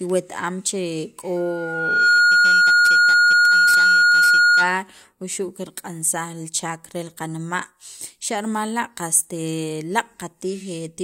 y wet- am che k'o jujon taq chetaq kirq'ansaj qasukar wuxu' kirq'ansaj li chaak rel qanma' xa' rimal la' qast laaq' qatij